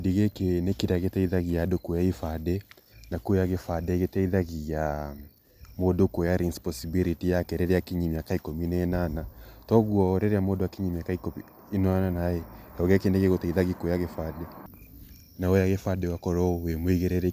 gĩkĩ nĩ kĩrĩa giteithagia andũ kuoya ibandĩ. Na kuoya ibandĩ gũteithagia mundũ kuoya resposibiliti yake rĩrĩa akinyia mĩaka ikũmi na ĩnana. Toguo rĩrĩa mũndũ akinyia miaka ikũmi na inana ĩ , gĩkundi nĩ gĩgũteithagia kuoya gĩbandĩ. Na woya gĩbandĩ ũgakorwo wi mũigĩrĩrĩki,